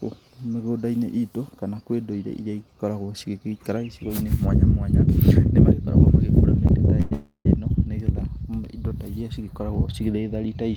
mĩgũnda-inĩ itũ kana kwĩ ndũrĩrĩ iria igĩkoragwoigĩikara icigo-inĩ mwanya mwanya. Nĩ magĩkoragwo magĩkũria mĩtĩ ta ĩno nĩ getha indo ta iria cigĩkoragwo cirĩ thari ta